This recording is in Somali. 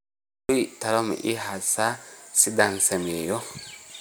olly talo ma ii haysaa sidaan sameeyo